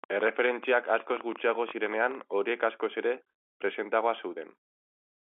Erreferentziak askoz gutxiago zirenean, horiek askoz ere presenteago zeuden.